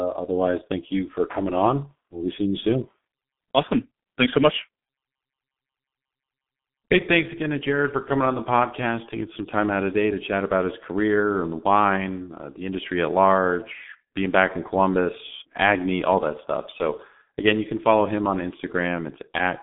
otherwise, thank you for coming on. We'll be seeing you soon. Awesome. Thanks so much. Big thanks again to Jared for coming on the podcast, taking some time out of day to chat about his career and wine, uh, the industry at large, being back in Columbus, Agni, all that stuff. So, again, you can follow him on Instagram. It's at